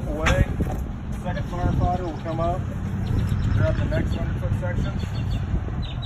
away. Second firefighter will come up, grab the next 100 foot section,